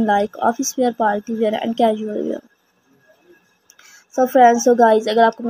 like office wear party wear and casual wear so friends हो guys अगर आपको